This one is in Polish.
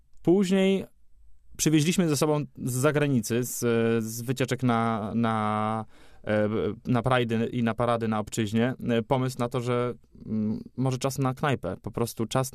później przywieźliśmy ze sobą z zagranicy, z, z wycieczek na, na E, na prajdy i na parady na obczyźnie, e, pomysł na to, że mm, może czas na knajpę, po prostu czas